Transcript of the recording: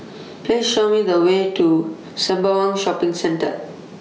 Please Show Me The Way to Sembawang Shopping Centre